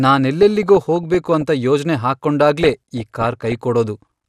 ನಾನೆಲ್ಲೆಲ್ಲಿಗೋ ಹೋಗ್ಬೇಕು ಅಂತ ಯೋಜ್ನೆ ಹಾಕೊಂಡಾಗ್ಲೇ ಈ ಕಾರ್ ಕೈಕೊಡೋದು